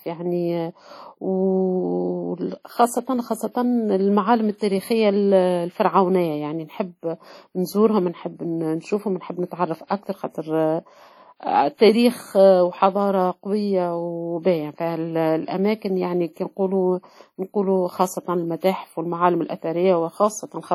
يعني ،خاصة المعالم التاريخية الفرعونية يعني نحب نزورهم نحب نشوفهم نحب نتعرف أكثر خاطر تاريخ حضارة قوية وباهية فالأماكن يعني كي نقولوا نقولوا خاصة المتاحف والمعالم الأثرية وخاصة